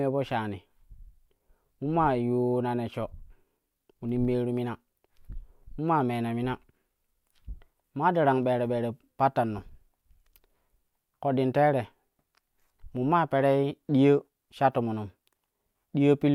we po shani, mun maa yuuna neshsho murin meru mina, mun maa meena mina, maa darang ɓere ɓere pattano ƙoɗɗin teere mun maa perei diya sha tomonum, diya pil